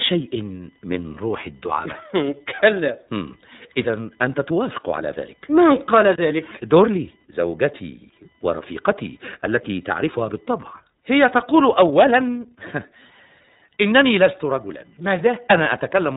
شيء من روح الدعابة كلا إذا أنت توافق على ذلك من قال ذلك؟ دورلي زوجتي ورفيقتي التي تعرفها بالطبع هي تقول أولا إنني لست رجلا ماذا؟ أنا أتكلم